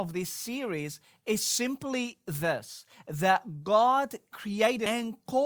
of this series is simply this that God created and